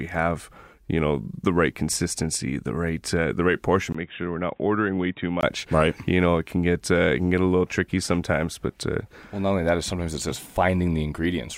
we have you know the right consistency, the right uh, the right portion. Make sure we're not ordering way too much. Right. You know it can get uh, it can get a little tricky sometimes, but uh, well, not only that, is sometimes it's just finding the ingredients